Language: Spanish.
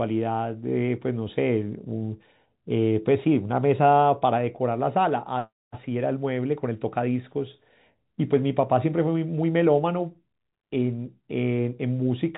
actualidad, eh, pues no sé, el- un- eh, pues sí, una mesa para decorar la sala, a- así era el mueble con el tocadiscos, y pues mi papá siempre fue muy, muy melómano en, en, en